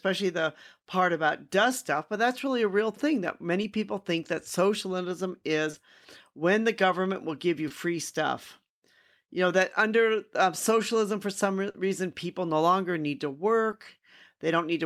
especially the part about does stuff, but that's really a real thing that many people think that socialism is when the government will give you free stuff. You know, that under uh, socialism, for some reason, people no longer need to work. They don't need to